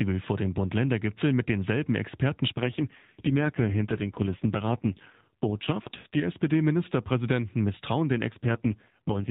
will vor dem Bund-Länder-Gipfel mit denselben Experten sprechen, die Merkel hinter den Kulissen beraten. Botschaft, die SPD-Ministerpräsidenten misstrauen den Experten, wollen sie